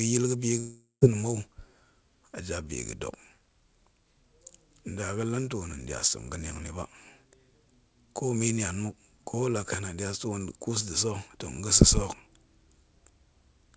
ga̱yil ga̱bi nɗasa̱na̱ mo̱da jabhi gadok nda ga̱ la ntoo nda̱a̱n ɗias tong ga̱niang ni ba, komi nigu muk kola ken aɗias too kus nda̱ sa̱ tong ga sa̱sa̱ hok,